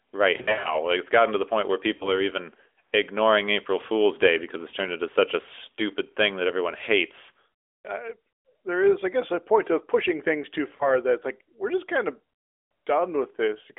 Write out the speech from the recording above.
right now. Like it's gotten to the point where people are even ignoring April Fool's Day because it's turned into such a stupid thing that everyone hates. Uh, there is, I guess, a point of pushing things too far that it's like we're just kind of done with this